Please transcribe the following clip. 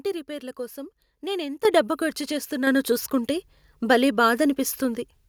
రిపేర్ల కోసం నేను ఎంత డబ్బు ఖర్చు చేస్తున్నానో చూస్కుంటే భలే బాధనిపిస్తుంది.